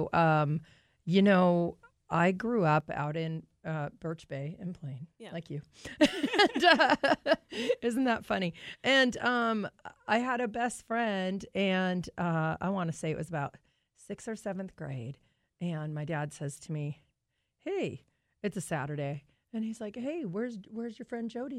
Um, you know, I grew up out in uh, Birch Bay in Blaine, yeah. like you. and, uh, isn't that funny? And um, I had a best friend, and uh, I want to say it was about sixth or seventh grade. And my dad says to me, "Hey, it's a Saturday," and he's like, "Hey, where's where's your friend Jody